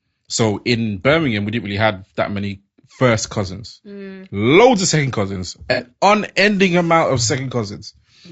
So in Birmingham, we didn't really have that many first cousins, mm. loads of second cousins, an unending amount of second cousins.